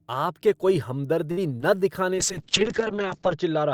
आपके कोई हमदर्दी न दिखाने से चिढ़ कर मैं आप पर चिल्ला